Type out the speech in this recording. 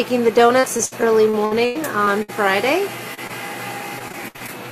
making the donuts this early morning on Friday.